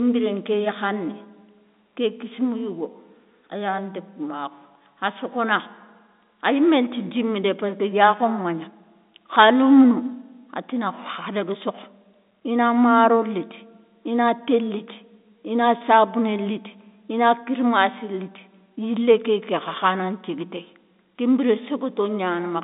Kenbiré nké yakhané ké kissima yougo a yana débégoumakhou, a sokhona, a yiménta djimi dé passki yakho magna kha lémounou a tina kha daga sokho ina maro liti ina té litti ina sabouné litti, ina kirmassi litti, yilé ké ké khakhanan thigui téy, kenbiré séguéto gnani makha